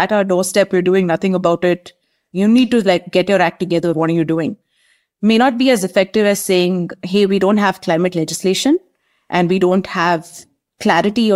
at our doorstep, we're doing nothing about it. You need to like get your act together. What are you doing? May not be as effective as saying, hey, we don't have climate legislation and we don't have clarity